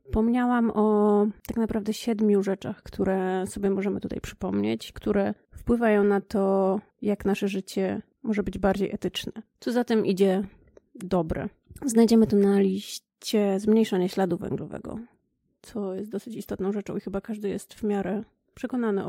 Pomniałam o tak naprawdę siedmiu rzeczach, które sobie możemy tutaj przypomnieć, które wpływają na to, jak nasze życie może być bardziej etyczne. Co za tym idzie dobre. Znajdziemy to na liście zmniejszania śladu węglowego, co jest dosyć istotną rzeczą i chyba każdy jest w miarę przekonany o